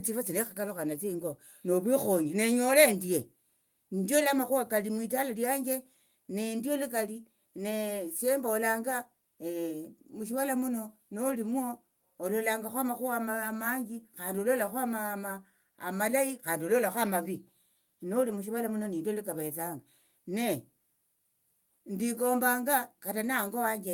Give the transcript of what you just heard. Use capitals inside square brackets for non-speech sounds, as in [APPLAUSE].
tsifwa tsino nekhakalukha natsio hingo novwikhonyi nenyole endie nindio lwa amakhuwa kali mwitala lianje nindio likali [HESITATION] sie embolanga [HESITATION] mushivala muno nolimwo ololangakho amakhuwa amanji khandi ololakhu amavi noli mushivala muno nindio lukavetsanga ne ndikombanga kata nango wanje